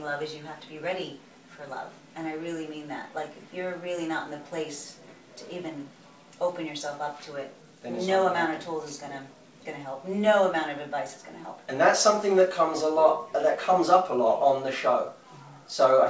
love is you have to be ready for love. And I really mean that. Like if you're really not in the place to even open yourself up to it, then no amount of tools is gonna gonna help. No amount of advice is gonna help. And that's something that comes a lot, that comes up a lot on the show. Mm-hmm. So I